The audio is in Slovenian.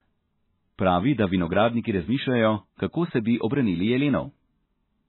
Pravi, da vinogradniki razmišljajo, kako se bi obranili jelenov.